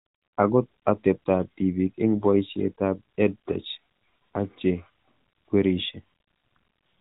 Akot atepto ab tipik eng' poishet ab EdTech ak che kwerishe